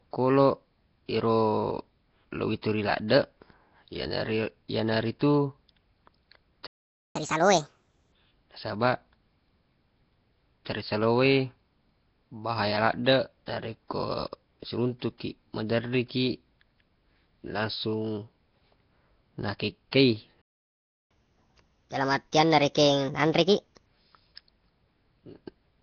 Olokoloq ero lo witauri ladde yanari- yanaritu torisalo e nasabaq torisalo e bahaya laddeq narekko siruntuq kiq maderrikkiq langsung nakekkei dalam artian na rekeng nanre kiq